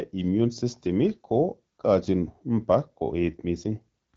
immune system ko kachin mpa koet missing